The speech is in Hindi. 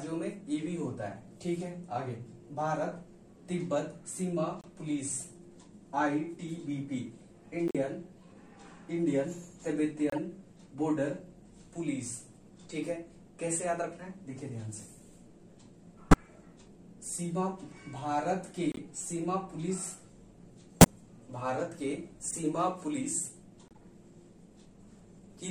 में ये भी होता है ठीक है आगे भारत तिब्बत सीमा police ITBP Indian Indian Tibetan border police ठीक है कैसे याद रखना है देखिए ध्यान से सीमा भारत के सीमा पुलिस भारत के सीमा पुलिस की